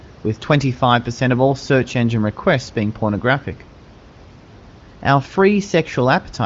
with 25% of all search engine requests being pornographic. Our free sexual appetite,